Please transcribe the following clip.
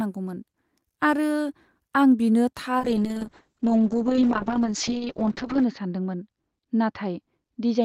जानांगौमोन, आरो आं बिनो थारैनो नंगुबै माबा मोनसे अनथोब होनो सानदोंमोन। नाथाय डिजाइननि